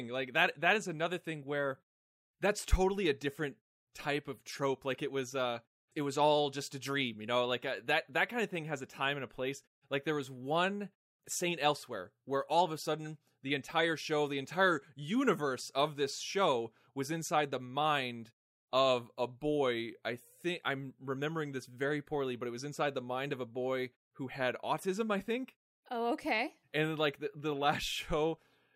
Like that that is another thing where that's totally a different type of trope. Like it was uh it was all just a dream, you know? Like uh, that that kind of thing has a time and a place. Like there was one Saint Elsewhere where all of a sudden the entire show, the entire universe of this show was inside the mind of a boy. I think I'm remembering this very poorly, but it was inside the mind of a boy who had autism, I think. Oh, okay. And like the, the last show,